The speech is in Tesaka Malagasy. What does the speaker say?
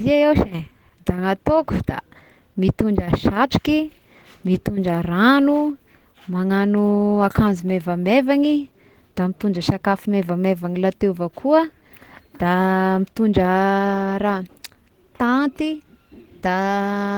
iaho se, da nataoko da mitondra satroky, mitondra ragno, magnano akanzo maivamaivagny da mitondra sakafo maivamaivagny lahateo avao koa, da mitondra raha tanty da